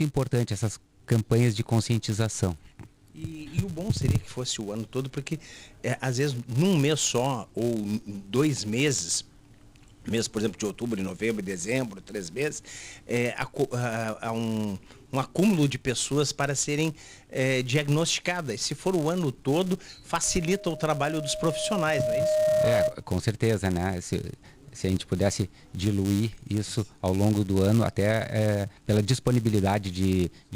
importante essas campanhas de conscientização. E, e, o bom seria que fosse o ano todo, porque é, às vezes num mês só ou dois meses, mês por exemplo de outubro, novembro, dezembro, três meses, é, um, um, acúmulo de pessoas para serem é, diagnosticadas. Se for o ano todo, facilita o trabalho dos profissionais, não é isso? É, com certeza, né? Se, se a gente pudesse diluir isso ao longo do ano, até é, pela disponibilidade de,